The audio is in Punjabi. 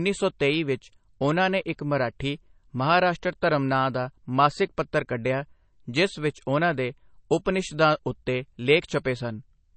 ਸੌ ਤੇਈ ਵਿੱਚ ਉਹਨਾਂ ਨੇ ਇੱਕ ਮਰਾਠੀ 'ਮਹਾਰਾਸ਼ਟਰ ਧਰਮ' ਨਾਂ ਦਾ ਮਾਸਿਕ ਪੱਤਰ ਕੱਢਿਆ ਜਿਸ ਵਿੱਚ ਉਹਨਾਂ ਦੇ ਉਪਨਿਸ਼ਦਾਂ ਉੱਤੇ ਲੇਖ ਛਪੇ ਸਨ।